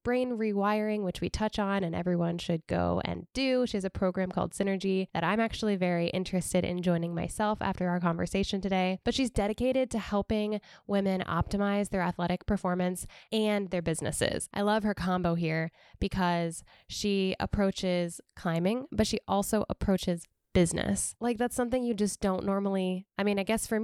brain rewiring, which we touch on and everyone should go and do. She has a program called Synergy that I'm actually very interested in joining myself after our conversation today. But she's dedicated to helping women optimize their athletic performance and their businesses. I love her combo here because she approaches climbing, but she also approaches business. Like that's something you just don't normally. I mean, I guess for